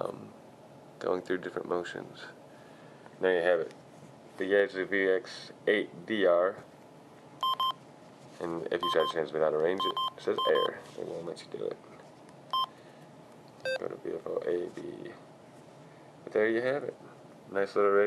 um, going through different motions. There you have it. The Yaesu VX8DR and if you try to transmit out of range, it says error. It won't let you do it. Go to vehicle A, B. But there you have it. Nice little